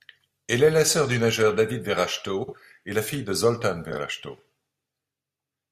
Elle est la sœur du nageur Dávid Verrasztó et la fille de Zoltán Verrasztó.